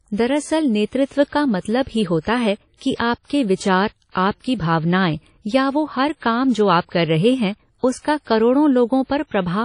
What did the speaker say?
दरअसल नेतृत्व का मतलब ही होता है कि आपके विचार, आपकी भावनाएं या वो हर काम जो आप कर रहे हैं उसका करोड़ो लोगों पर प्रभाव